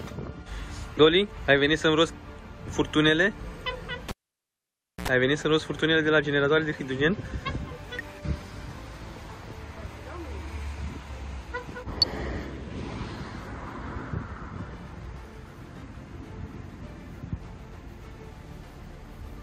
Doli, ai venit să-mi rost furtunele? Ai venit să rost furtunele de la generatoare de hidrogen?